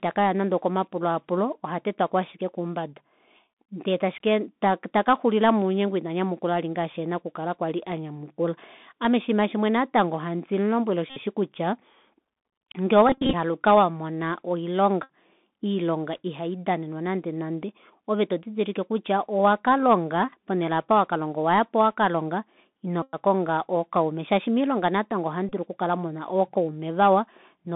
takaya nande okomapulaapulo ohatetwako ashike koumbada ndee tashi ke taka xulilwa mounyengwi ina nyamukula vali ngaashi ena okukala kwali anyamukula. ame oshiima shimwe natango handi mulombwele osheshi kutya ngee owekiihaluka wamona oilonga oilonga iha idanenwa nande nande ove todidilike kutya owaka longa ponele aapa wakalonga owayapo wakalonga inoyapo wakakonga ookaume shaashi miilonga natango ohamudulu okukala muna ookaume vawa noo